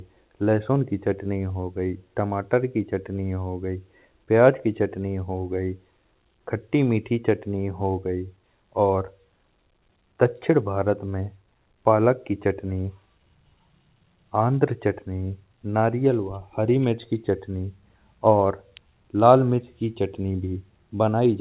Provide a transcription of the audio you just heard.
लहसुन की चटनी हो गई, टमाटर की चटनी हो गई, प्याज़ की चटनी हो गई, खट्टी मीठी चटनी हो गई। दक्षिण भारत में पालक की चटनी, आंध्र की चटनी, नारियल व हरी मिर्च की चटनी और लाल मिर्च की चटनी बनाई